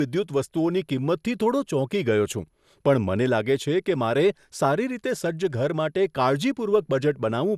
વિદ્યુત વસ્તુઓની કિંમતથી થોડો ચોંકી ગયો છું, પણ મને લાગે છે કે મારે સારી રીતે સજ્જ ઘર માટે કાળજીપૂર્વક બજેટ બનાવવું